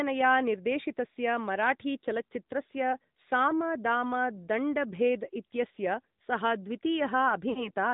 इत्यनया निर्देशितस्य मराठी चलच्चित्रस्य साम दाम दण्ड भेद इत्यस्य सः द्वितीयः अभिनेता